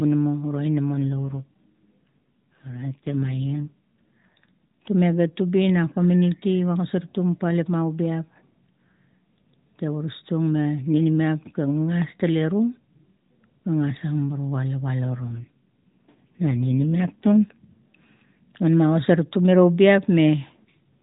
bunama laurup. Oret temaieng, tume gat ubi na komiuniti ogasar tung papauip ma ubiap, tevurus tung me gagas, tale rungd, gagas and morowa la walo ra-un, na ninimiap tung, magosar tung meo ubiap me.